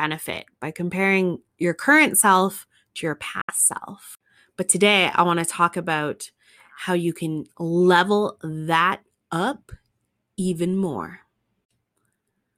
benefit by comparing your current self to your past self. But today, I want to talk about how you can level that up even more.